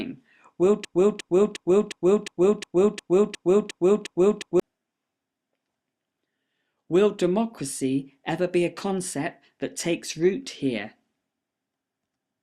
will Will democracy ever be a concept that takes root here?